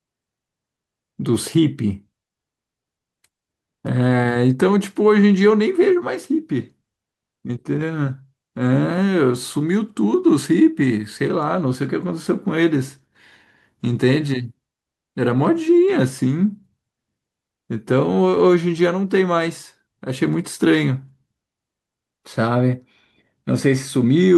Dos hippie? É, então, tipo, hoje em dia eu nem vejo mais hippie. Entendeu? É, sumiu tudo, os hippies, sei lá, não sei o que aconteceu com eles, entende? Era modinha, assim. Então, ho- hoje em dia não tem mais. Achei muito estranho, sabe? Não sei se sumiu,